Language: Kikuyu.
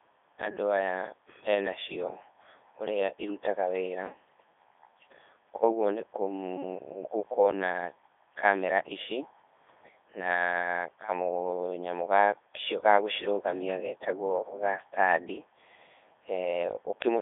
andũ aya menacio ũrĩa irutaga wĩra. Kuoguo nĩ gũkorwo na kamera ici na kamũnyamũ gagũcirũgamia getagwo ga stand i,